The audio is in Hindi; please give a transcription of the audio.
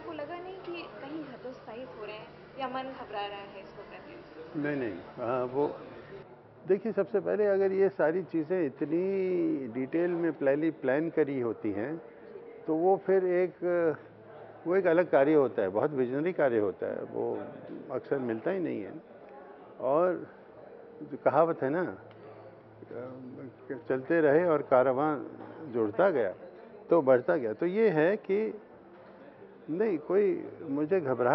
आपको लगा नहीं कि कहीं हतोत्साहित हो रहे हैं या मन घबरा रहा है इसको करने नहीं नहीं आ, हाँ, वो देखिए सबसे पहले अगर ये सारी चीज़ें इतनी डिटेल में प्लानी प्लान करी होती हैं तो वो फिर एक वो एक अलग कार्य होता है बहुत विजनरी कार्य होता है वो अक्सर मिलता ही नहीं है और जो कहावत है ना चलते रहे और कारवां जुड़ता गया तो बढ़ता गया तो ये है कि नहीं कोई मुझे घबराहट